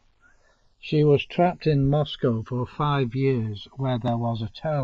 She was trapped in Moscow for five years, where there was a terrible